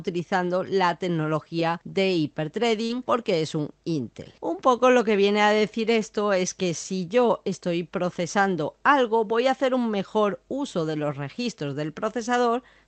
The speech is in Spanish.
utilizando la tecnología de hipertrading, porque es un Intel. Un poco lo que viene a decir esto es que si yo estoy procesando algo, voy a hacer un mejor uso de los registros del procesador